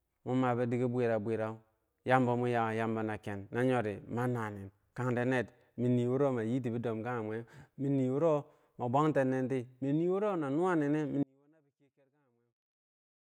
mun mabo dike bwera bwera, yambo mun yaweh yambo ke noyori man nanen kang, min niwuro ma bwang ten nenti, min niwuro ba